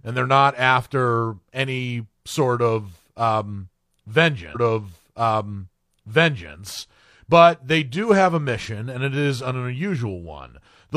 and they're not after any sort of um, vengeance, but they do have a mission and it is an unusual one. The